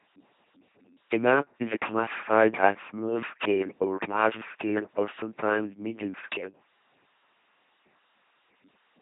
A map is classified as small scale or large scale or sometimes medium scale.